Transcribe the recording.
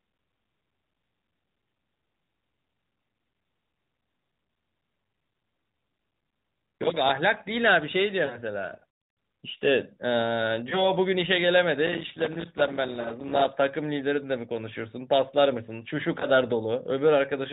Yok ahlak değil abi şey diyor mesela. İşte eee Joe bugün işe gelemedi. İşlerini üstlenmen lazım. Ne yap takım liderinle mi konuşursun? Paslar mısın? Şu şu kadar dolu. Öbür arkadaşım